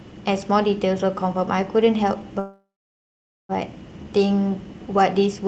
as more details were confirmed I couldn't help but think what this